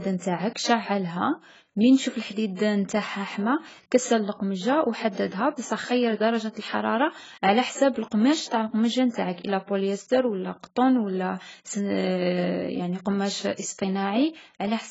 نتاعك، شعّلها. من تشوف الحديد نتاعها حمى، كسّل لقمجّة و حدّدها بصح خيّر درجة لاحرارة على حساب القماش تاع لقمجة نتاعك: إلا بوليستر و لا قطن و لا سنـ يعني قماش اصطناعي، على حساب.